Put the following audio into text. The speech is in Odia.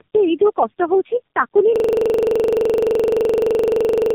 ମତେ ଏଇ ଯୋଉ କଷ୍ଟ ହଉଛି, ତା'କୁ ନେଇ